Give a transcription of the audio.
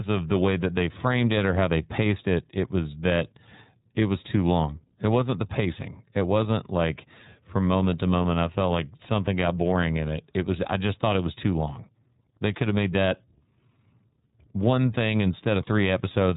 of the way that they framed it or how they paced it. It was that it was too long. It wasn't the pacing. It wasn't like from moment to moment I felt like something got boring in it. It was I just thought it was too long. They could have made that one thing instead of three episodes.